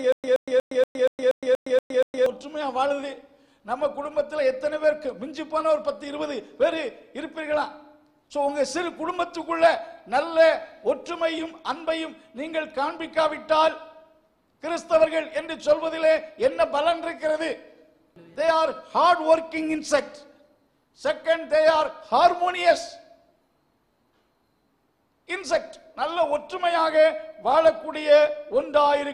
ஒற்றுமையாக வாழுது நம்ம குடும்பத்தில் எத்தனை பேருக்கு மிஞ்சி போன ஒரு பத்து இருபது பேர் இருப்பீர்களா ஸோ உங்கள் சிறு குடும்பத்துக்குள்ள நல்ல ஒற்றுமையும் அன்பையும் நீங்கள் காண்பிக்காவிட்டால் கிறிஸ்தவர்கள் என்று சொல்வதிலே என்ன பலன் இருக்கிறது they are hard working insect second they are harmonious insect நல்ல ஒற்றுமையாக வாழக்கூடிய ஒன்றாயிருக்கிறது